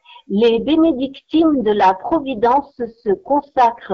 Les bénédictines de la Providence se consacrent